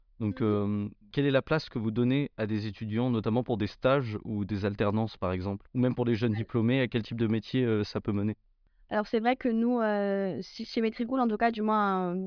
Donc, mhm. quelle est la place que vous donnez à des étudiants, notamment pour des stages ou des alternances, par exemple Ou même pour des jeunes diplômés, à quel type de métier ça peut mener alors c'est vrai que nous, euh, chez Metricool, en tout cas, du moins, euh,